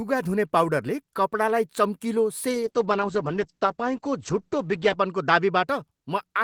लुगा धुने पाउडरले कपडालाई चम्किलो सेतो बनाउँछ भन्ने तपाईँको झुटो विज्ञापनको दावीबाट म